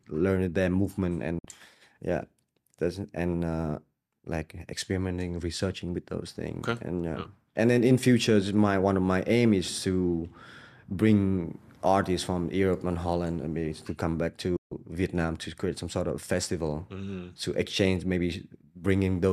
learning their movement and yeah, that's and uh, like experimenting, researching with those things okay. and yeah and then in future, my one of my aim is to bring artists from Europe and Holland and maybe to come back to Vietnam to create some sort of festival mm-hmm. to exchange, maybe bringing those